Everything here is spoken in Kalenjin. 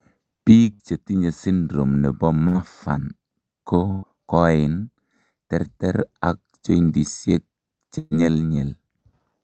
Biik chetinye syndrome nebo marfan ko koeen, terter ak joindisiek chenyelnyel